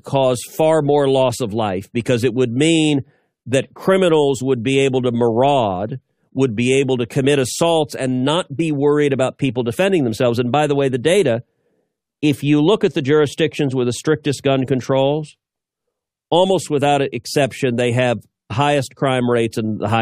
cause far more loss of life because it would mean that criminals would be able to maraud, would be able to commit assaults, and not be worried about people defending themselves. And by the way, the data, if you look at the jurisdictions with the strictest gun controls, almost without exception, they have highest crime rates and the